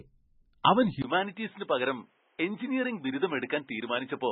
അവൻ ഹ്യുമാനിറ്റീസിന് പകരം എഞ്ചിനീയറിംഗ് ബിരുദം എടുക്കാൻ തീരുമാനിച്ചപ്പോ